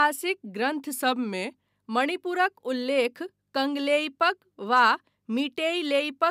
ग्रन्थसभमे मणिपुरक उल्लेख कंगलेइपक वा मीटेइलेइपक